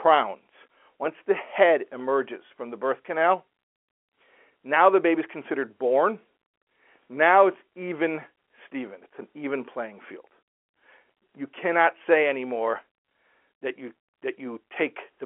crowns, once the head emerges from the birth canal, now the baby's considered born. Now it's even Stephen. It's an even playing field. You cannot say anymore that you, that you take the